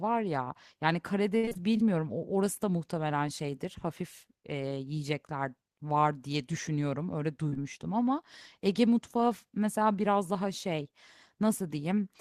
var ya. Yani Karadeniz bilmiyorum o orası da muhtemelen şeydir. Hafif e, yiyecekler var diye düşünüyorum. Öyle duymuştum ama Ege mutfağı f- mesela biraz daha şey nasıl diyeyim?